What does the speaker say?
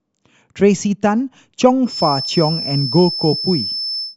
Tracey Tan Chong Fah Cheong and Goh Koh Pui